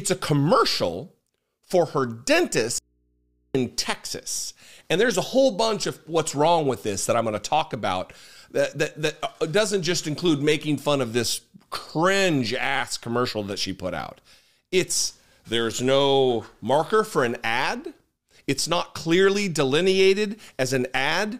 It's a commercial for her dentist in Texas. And there's a whole bunch of what's wrong with this that I'm going to talk about that, that, that uh, doesn't just include making fun of this cringe ass commercial that she put out. It's there's no marker for an ad. It's not clearly delineated as an ad